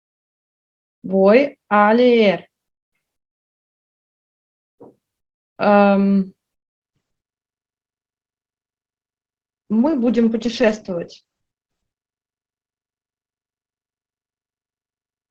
Voy Алиер. leer. Эм, мы будем путешествовать.